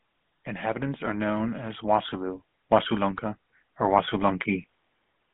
Inhabitants are known as Wassulu, Wassulunka or Wassulunke.